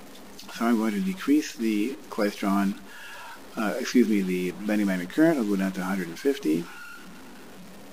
So I'm going to decrease the klystron, uh, excuse me, the bending magnet current. I'll go down to 150.